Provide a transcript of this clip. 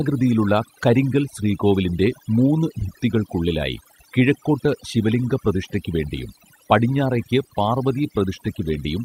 വൃത്താകൃതിയിലുള്ള കരിങ്കൽ ശ്രീകോവിലിന്റെ മൂന്ന് ഭിത്തികൾക്കുള്ളിലായി കിഴക്കോട്ട് ശിവലിംഗ പ്രതിഷ്ഠയ്ക്കു വേണ്ടിയും പടിഞ്ഞാറേക്ക് പാർവ്വതീ പ്രതിഷ്ഠയ്ക്കു വേണ്ടിയും